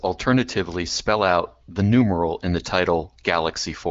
alternatively spell out the numeral in the title: "Galaxy Four".